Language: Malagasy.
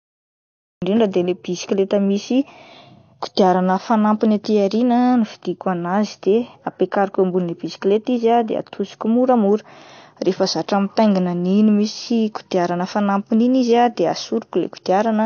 indrindra de ilay bisikileta misy kodiarana fanampiny aty aoriana novidiko anazy de ampiakariko eo ambonin'ny ilay bisikileta izy ah de atosiko moramora, rehefa zatra mitaingina an'iny misy kodiarana fanampiny iny izy ah de asoroko ilay kodiarana